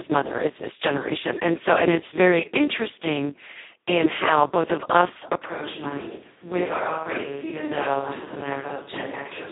mother is this generation. And so and it's very interesting in how both of us approach money with our upbringings, even though my husband and I are both Gen Xers.